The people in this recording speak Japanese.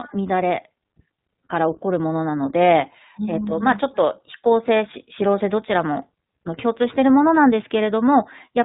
乱れから起こるものなので、えっ、と、まあ、ちょっと非行性、脂漏性どちらもの共通してるものなんですけれども、や